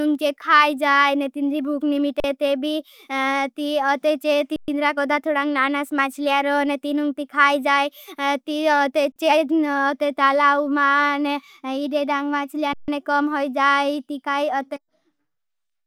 चे खाय जाए। ने तिंद्री भूख नी मिते ते भी ती अते चे तिंद्रा कदा थोड़ांग नानास माचलियारो ने ती नुंग ती खाय जाए। ती अते चे अते तालाउमा ने इदे डंग माचलियाने कम होई जाए। ती काई अते।